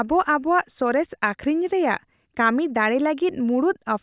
ᱟᱵᱚ ᱟᱵᱚᱣᱟᱜ ᱥᱚᱨᱮᱥ ᱟᱹᱠᱷᱨᱤᱧ ᱨᱮᱭᱟᱜ ᱠᱟᱹᱢᱤ ᱫᱟᱲᱮ ᱞᱟᱹᱜᱤᱫ ᱢᱩᱲᱩᱫ